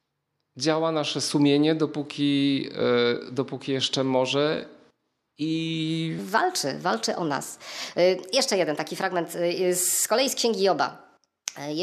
działa nasze sumienie, dopóki, e, dopóki jeszcze może i walczy, walczy o nas. E, jeszcze jeden taki fragment e, z kolei z Księgi Joba. E,